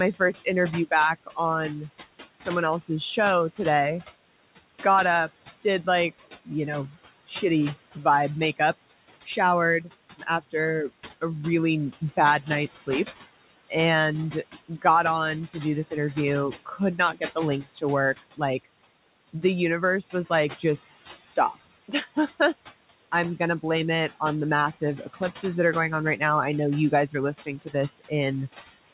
my first interview back on someone else's show today. Got up, did like, you know, shitty vibe makeup, showered after a really bad night's sleep, and got on to do this interview. Could not get the links to work. Like, the universe was like, just stop. I'm going to blame it on the massive eclipses that are going on right now. I know you guys are listening to this in